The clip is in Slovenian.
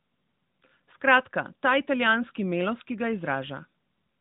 Skratka, ta italijanski melos, ki ga izraža.